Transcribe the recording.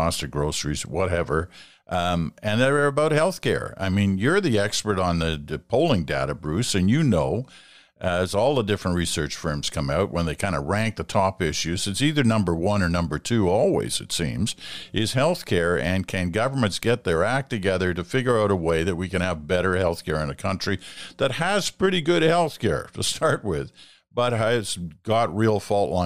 cost of groceries, whatever um, and they're about healthcare. I mean, you're the expert on the, the polling data, Bruce, and you know as all the different research firms come out when they kind of rank the top issues it's either number 1 or number 2 always it seems is healthcare and can governments get their act together to figure out a way that we can have better healthcare in a country that has pretty good healthcare to start with but has got real fault